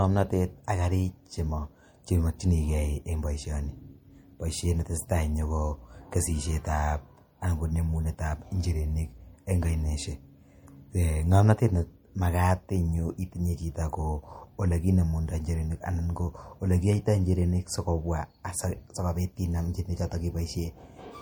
ngomnatet ak karik cheimokyinigei eng boisioni, boisiet neteseta en yu ko kesisietab anan ko nemunetab njirenik eng oinaisiek. Ngomnatet nemagat eng yu itinye chito ko oleginemunda njirenik anan ko olekiyaitoi injirenik sigobwa asigopit inam inirenik choto iboisie